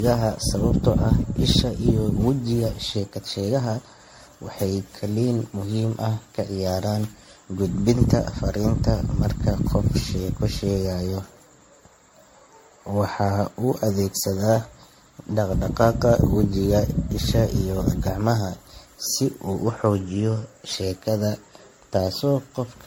sababtoo ah isha iyo wejiga sheekat-sheegaha waxay kaalin muhiim ah ku leeyihiin gudbinta fariinta. Marka qof sheeko sheegayo, waa in uu adeegsadaa dhaq-dhaqaaqa wajiga, isha , iyo gacmahu si uu u xoojiyo sheekada. Taas oo ka